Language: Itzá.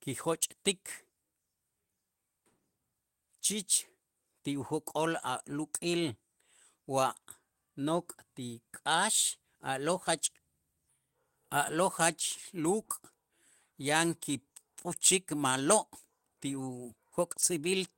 kijoch'tik chich ti ujok'ol a' luk'il wa nok' ti k'aax a'lo' jach, a'lo' jach luk' yan kipuchik ma'lo' ti ujok'sib'il